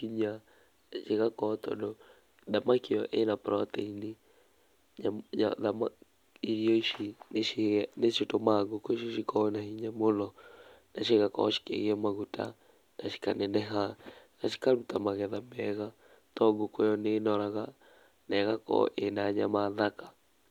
hinya tondũ thamaki ĩyo ĩna protĩini, irio ici nĩcitũmaga ngũkũ ici cikorwo ciĩ na hinya mũno na cigakorwo cikĩgĩa maguta, na cikaneneha nacikaruta magetha mega, tondũ ngũkũ ĩyo nĩĩnoraga na ĩgakorwo na nyama thaka.